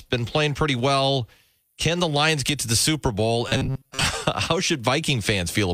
been playing pretty well. Can the Lions get to the Super Bowl, and how should Viking fans feel